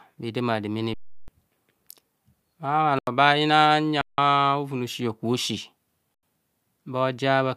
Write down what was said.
bhe damadame Ma bhanọọ bhaa bhayina buyeng ao bhoven oshe hokubho ashe, bo ja bha